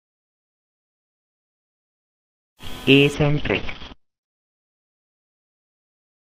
Acentric.